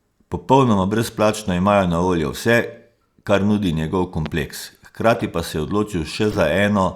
Popolnoma brezplačno imajo na voljo vse, kar nudi njegov kompleks, hkrati pa se je odločil še za eno